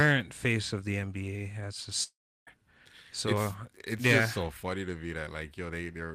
current face of the NBA as a So it's, uh, yeah. just so funny to me that like yo they they're